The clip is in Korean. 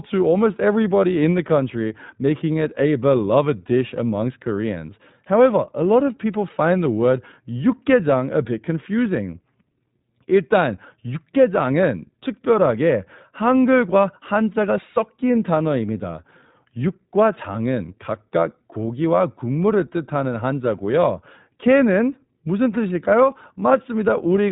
to almost everybody in the country, making it a beloved dish amongst Koreans. However, a lot of people find the word 육개장 a bit confusing. 일단 육개장은 특별하게 한글과 한자가 섞인 단어입니다. 육과 장은 각각 고기와 국물을 뜻하는 한자고요. 개는 무슨 뜻일까요? 맞습니다. 우리가